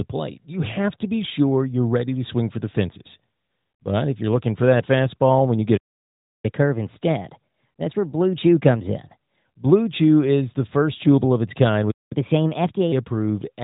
the plate, you have to be sure you're ready to swing for the fences. But if you're looking for that fastball when you get a curve instead, that's where Blue Chew comes in. Blue Chew is the first chewable of its kind with the same FDA approved